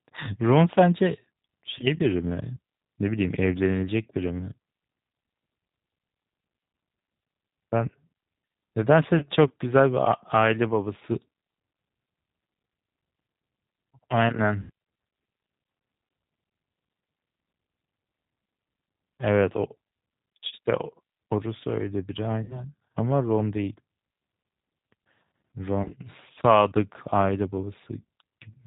Ron sence şey biri mi? Ne bileyim evlenilecek biri mi? Ben nedense çok güzel bir a- aile babası. Aynen. Evet o işte o, Horus öyle biri aynen. Ama Ron değil. Ron sadık aile babası